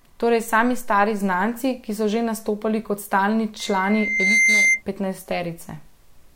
Torej sami stari znanci, ki so že nastopali kot stalni člani elitne petnajsterice.